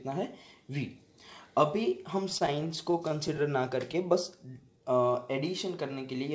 है वी अभी हम साइंस को कंसिडर ना करके बस एडिशन करने के लिए